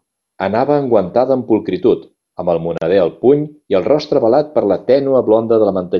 Anava enguantada amb pulcritud, amb el moneder al puny i el rostre velat per la tènue blonda de la